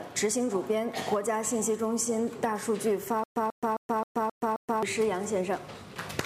执行主编、国家信息中心大数据发诗阳先生。